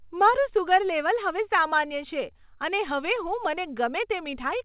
મારું sugar level હવે સામાન્ય છે અને હવે હું મને ગમે તે મીઠાઈ